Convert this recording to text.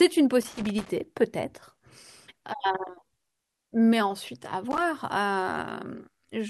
c'est une possibilité, peut-être. Mais ensuite, à voir. Euh,